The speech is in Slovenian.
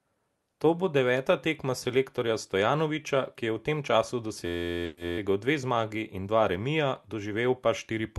To bo deveta tekma selektorja Stojanovića, ki je v tem času dosegel dve zmagi in dva remija, doživel pa štiri